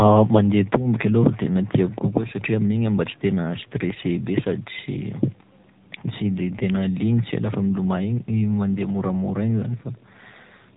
Mandeha tomboky aloha ro tena tiako kokoa satria amin'igny ah mba tsy tena stressé be, sady tsy- tsy de tena lignitsy lafa milomay igny i mandeha moramora igny zany fa,